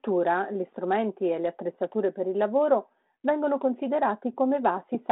Addirittura, gli strumenti e le attrezzature per il lavoro vengono considerati come vasi